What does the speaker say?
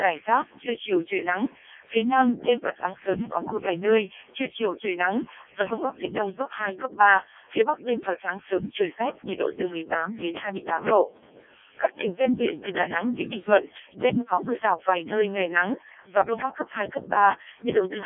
rải rác, trưa chiều trời nắng. Phía Nam, đêm và sáng sớm có mưa vài nơi, trưa chiều trời nắng, gió Đông Bắc đến Đông cấp 2, cấp 3. Phía Bắc đêm và sáng sớm trời rét, nhiệt độ từ 18 đến 28 độ. Các tỉnh ven biển từ Đà Nẵng đến Bình Thuận, đêm có mưa rào vài nơi ngày nắng, gió đông bắc cấp 2 cấp 3, nhiệt độ từ